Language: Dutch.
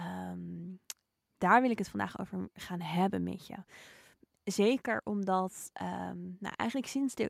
ehm, daar wil ik het vandaag over gaan hebben met je. Zeker omdat, ehm, nou eigenlijk sinds de,